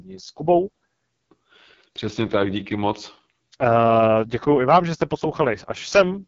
s Kubou. Přesně tak, díky moc. Uh, eh, děkuji i vám, že jste poslouchali až sem